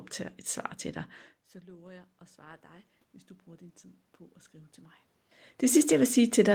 optager et svar til dig, så lover jeg at svare dig, hvis du bruger din tid på at skrive til mig. Det sidste jeg vil sige til dig,